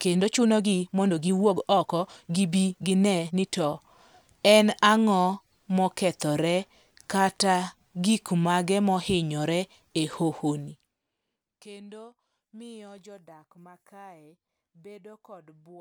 Kendo chunogi mondo giwuog oko, gibi gine ni to en ang'o mokethore kata gik mage mohinyore e hoho ni. Kendo miyo jodak makae bedo kod